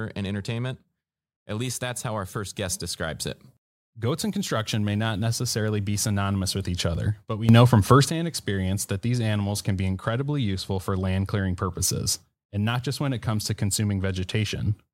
and entertainment? At least that's how our first guest describes it. Goats and construction may not necessarily be synonymous with each other, but we know from firsthand experience that these animals can be incredibly useful for land clearing purposes, and not just when it comes to consuming vegetation,